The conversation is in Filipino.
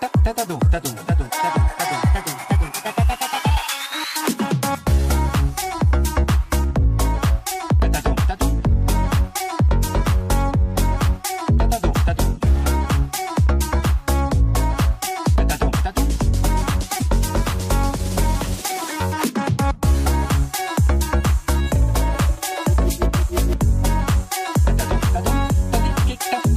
tak katadum tadum tadum tadum tadum tadum